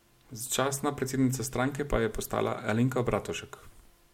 Začasna predsednica stranke pa je postala Alenka Bratušek.